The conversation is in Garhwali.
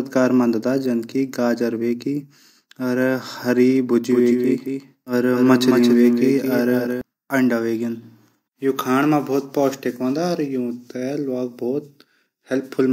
मिलदी। जनकी गाजर हवेग्या हरी भुजी हवेग्याई मछली हवेग्या अंडा हवेग्या यू खाण मा बहुत पौष्टिक हूदू यू थै लोग बहुत हैल्पफूल्द